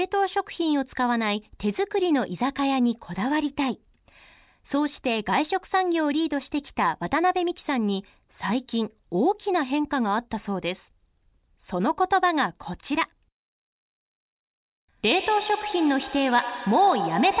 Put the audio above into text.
凍食品を使わない手作りの居酒屋にこだわりたい。そうして外食産業をリードしてきた渡辺美樹さんに最近大きな変化があったそうです。その言葉がこちら。冷凍食品の否定はもうやめた。